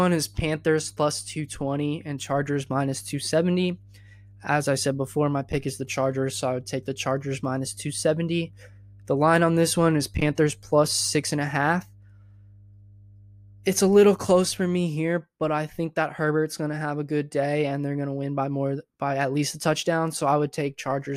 one is Panthers plus 220 and Chargers minus 270. As I said before, my pick is the Chargers, so I would take the Chargers minus 270. The line on this one is Panthers plus six and a half. It's a little close for me here, but I think that Herbert's going to have a good day and they're going to win by more by at least a touchdown. So I would take Chargers